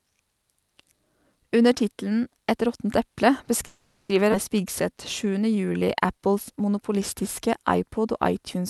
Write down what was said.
Under tittelen "Et råttent eple" beskriver Spigseth Apples monopolistiske iPod- og